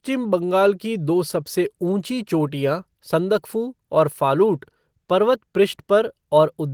पश्चिम बंगाल की दो सबसे ऊंची चोटियाँ, संदकफू और फालूट, पर्वत पृष्ठ पर और